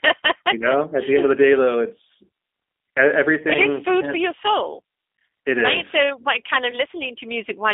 you know at the end of the day though it's everything. It is food for your soul. It and is. I by kind of listening to music while